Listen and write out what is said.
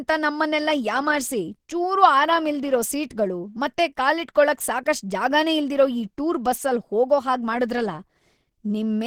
ಅಂತ ನಮ್ಮನ್ನೆಲ್ಲ ಯಾಮಾರ್ಸಿ ಚೂರೂ ಆರಾಮಿಲ್ದಿರೋ ಸೀಟ್ಗಳು ಮತ್ತೆ ಕಾಲಿಟ್ಕೊಳಕ್‌ ಸಾಕಷ್ಟ್‌ ಜಾಗನೇ ಇಲ್ದಿರೋ ಈ ಟೂರ್ ಬಸ್ಸಲ್ಲ್‌ ಹೋಗೋ ಹಾಗ್‌ ಮಾಡುದ್ರಲ, ನಿಮ್ಮೇಲ್‌